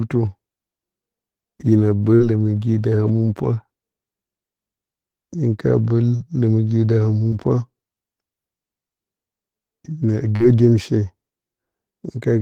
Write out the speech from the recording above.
hiwtə ye na bəl ləməge da həmənpwa hɨ hin ka bəl ləməge da həmənpwa hina gər dyemshe hin ka